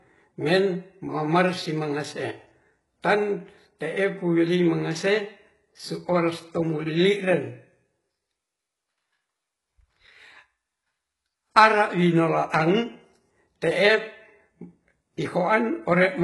men mamar si amnase tan te'e pu wili mangase suorsto muliliren ara winoraang te'e ihoan